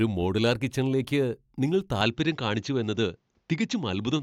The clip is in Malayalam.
മോഡുലാർ കിച്ചണിലേക്ക് നിങ്ങൾ താല്പര്യം കാണിച്ചുവെന്നത് തികച്ചും അത്ഭുതം